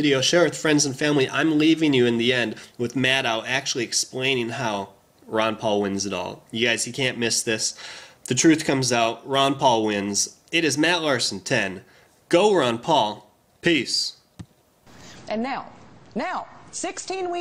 video, share with friends and family. I'm leaving you in the end with Maddow actually explaining how Ron Paul wins it all. You guys, you can't miss this. The truth comes out. Ron Paul wins. It is Matt Larson 10. Go Ron Paul. Peace. And now, now, 16